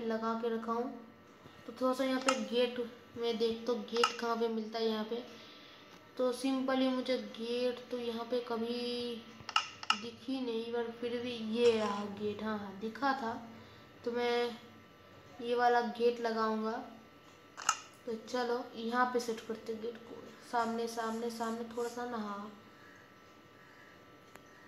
लगा के रखा हूँ तो थोड़ा सा यहाँ पे गेट में देख तो गेट कहाँ पे मिलता है यहाँ पे तो सिंपली मुझे गेट तो यहाँ पे कभी दिखी नहीं पर फिर भी ये रहा गेट हाँ हाँ दिखा था तो मैं ये वाला गेट लगाऊंगा तो चलो यहाँ पे सेट करते गेट को सामने सामने सामने थोड़ा सा ना हाँ